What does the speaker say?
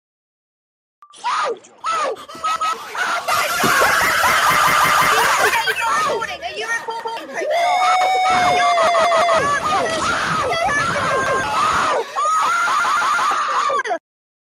oh, oh, oh my God!